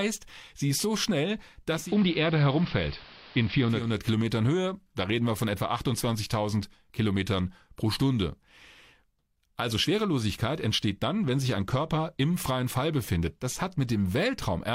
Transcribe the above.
heißt, sie ist so schnell, dass sie um die Erde herumfällt in 400 Kilometern Höhe. Da reden wir von etwa 28.000 Kilometern pro Stunde. Also Schwerelosigkeit entsteht dann, wenn sich ein Körper im freien Fall befindet. Das hat mit dem Weltraum